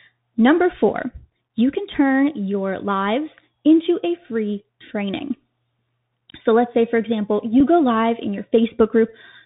Number four, you can turn your lives into a free training. So let's say, for example, you go live in your Facebook group